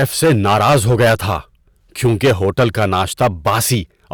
سے ناراض ہو گیا تھا کیونکہ ہوٹل کا ناشتہ باسی